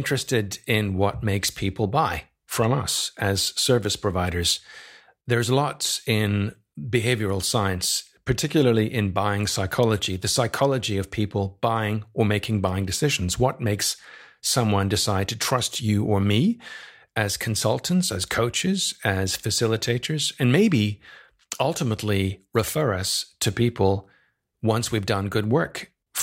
interested in what makes people buy from us as service providers. There's lots in behavioral science, particularly in buying psychology, the psychology of people buying or making buying decisions. What makes someone decide to trust you or me as consultants, as coaches, as facilitators, and maybe ultimately refer us to people once we've done good work